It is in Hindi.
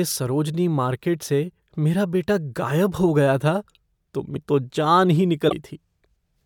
सरोजनी मार्केट से मेरा बेटा गायब हो गया था, तो तो जान ही निकल गई थी।